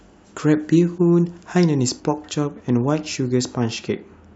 Crab Bee Hoon Hainanese Pork Chop and White Sugar Sponge Cake